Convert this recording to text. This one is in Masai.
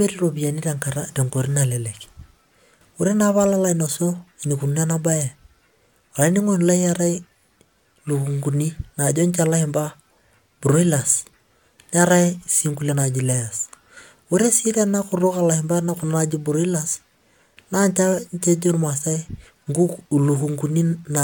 ropiyani asioki ore naa palo alimu enikununo enabae olaininingoni lai eetae lukunguni najo lashumba broilers neetae sinkoliotin naji layers ore na kuna tokitin naji broilers na ninche ejo lashumba ilukunguni na